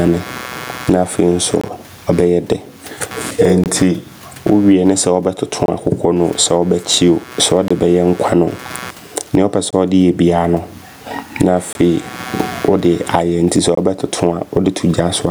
na afei nso ɔbɛyɛ dɛ. Enti wowie ne sɛ wobɛtoto akokɔ oo, sɛ wobɛkye oo, sɛ wode bɛyɛ nkwane oo, neɛ wopɛsɛ wode yɛ bibiaa no na afei wode ayɛ. Nti sɛ wobɛtoto a, wode to gya so